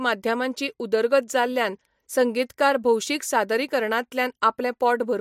माध्यमांची उदरगत जाल्ल्यान संगीतकार भौशीक सादरीकरणांतल्यान आपलें पोट